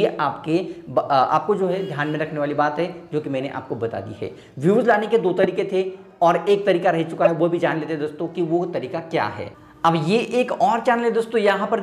ये आपके आपको जो है ध्यान में रखने वाली बात है जो कि मैंने आपको बता दी है व्यूज़ लाने के दो तरीके थे और एक तरीका रह चुका है वो भी जान लेते हैं दोस्तों कि वो तरीका क्या है अब ये एक और चैनल है दोस्तों यहाँ पर